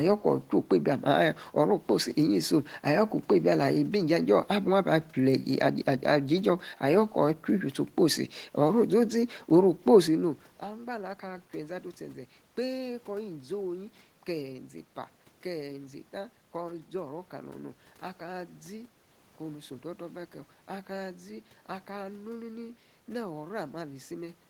ayor kor chui okpebi amaya. oro okposi inyi isom, a yor ako kpebi alayi bimyayor abang aba plaar ajijor, oro ozozi, oryokposi nom. Angba alakachiuenze a du sou senze, kpei kor yi in zonyi kel inze'pa Ke' inzi eta kor zoro kaa lon nom. Akaa zi, ko nu si 'ododor bakor akaa zi akaa mu nini nor oro ame' ali si me